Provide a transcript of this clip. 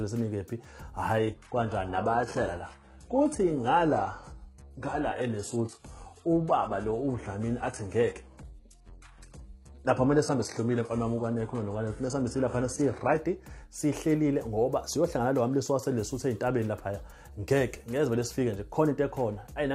sinikephi hayi kanjani nabayahlela la kuthi ngala ngala eLesotho ubaba lo uDlamini athi ngeke lapha kumele sihambe sihlumile mfana wami ukwanele khona nokwanele kufanele sihambe silaphana si-right sihlelile ngoba siyohlangana lo hamlisi waselesi uthe ey'ntabeni laphaya ngeke ngeke vele sifike nje khona into ekhona ayi